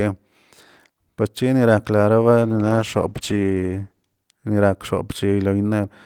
pachini klaraba na xopchi nirak xopchi